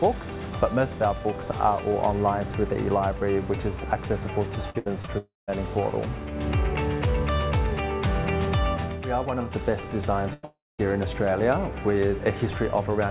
books, but most of our books are all online through the e-library, which is accessible to students through learning portal are one of the best design schools here in Australia with a history of around